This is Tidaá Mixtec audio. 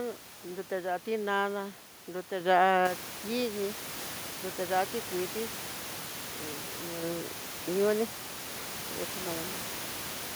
nrute ya'á tinana, nrute ya'á tiyii, nrute ya'á tikuiti nione ese nadamas.